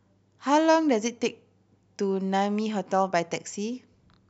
how long does it take to Naumi Hotel by taxi